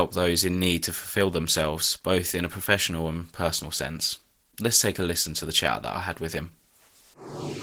help those in need to fulfill themselves, both in a professional and personal sense. Let's take a listen to the chat that I had with him.